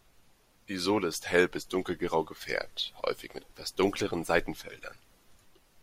Die Sohle ist hell bis dunkelgrau gefärbt, häufig mit etwas dunkleren Seitenfeldern.